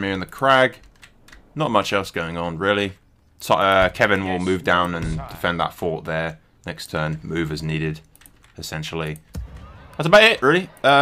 and the Crag. Not much else going on, really. So, uh, Kevin will move down and defend that fort there next turn. Move as needed, essentially. That's about it, really.